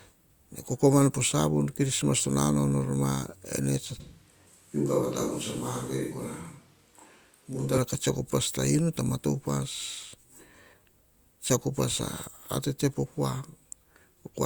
Kokomana po sowun krisma to nanao nor ma ene tsa kuu kavatavuts ai ma ar buar veri, kora butara ta tsiako ta inu vanta mata uas. Tsiako upas a ar tete po kua, ko kua